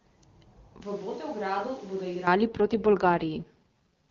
V Botevgradu bodo igrali proti Bolgariji.